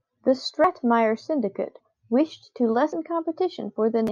The Stratemeyer Syndicate wished to lessen competition for the